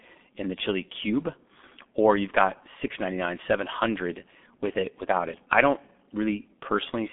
and the chili cube, or you've got 699, 700 with it without it. I don't really personally